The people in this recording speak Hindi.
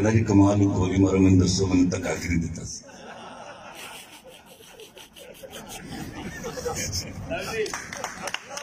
तो जी कमाल हूँ गोली मारो मैंने दसो मन तक आखिरी देता